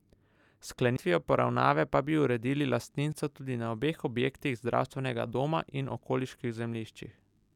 S sklenitvijo poravnave pa bi uredili lastninsko pravico tudi na obeh objektih zdravstvenega doma in okoliških zemljiščih.